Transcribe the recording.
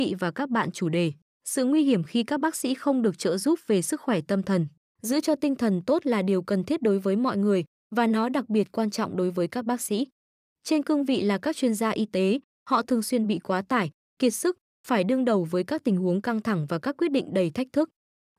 vị và các bạn chủ đề Sự nguy hiểm khi các bác sĩ không được trợ giúp về sức khỏe tâm thần. Giữ cho tinh thần tốt là điều cần thiết đối với mọi người và nó đặc biệt quan trọng đối với các bác sĩ. Trên cương vị là các chuyên gia y tế, họ thường xuyên bị quá tải, kiệt sức, phải đương đầu với các tình huống căng thẳng và các quyết định đầy thách thức.